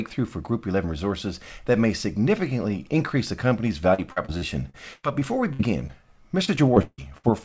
breakthrough for Group 11 resources that may significantly increase the company's value proposition. But before we begin, Mr. Jaworski, for